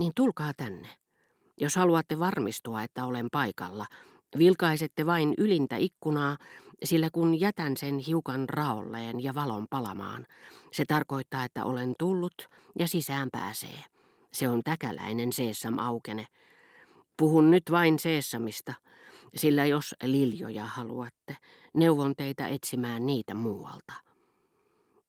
niin tulkaa tänne. Jos haluatte varmistua, että olen paikalla, vilkaisette vain ylintä ikkunaa, sillä kun jätän sen hiukan raolleen ja valon palamaan, se tarkoittaa, että olen tullut ja sisään pääsee. Se on täkäläinen seessam aukene. Puhun nyt vain seessamista, sillä jos liljoja haluatte, neuvon teitä etsimään niitä muualta.